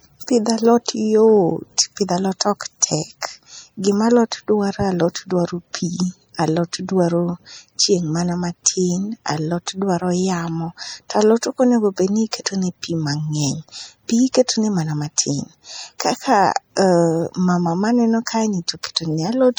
Pidho alot yot, pidho alot ok tek. Gima alot dwaro alot dwaro pi, a lot dwaro chieng' mana matin, a lot dwaro yamo, to alot ok onego bed ni iketone pi mang'eny. Pi iketone mana matin kaka mama maneno kae ni to oketo ne alot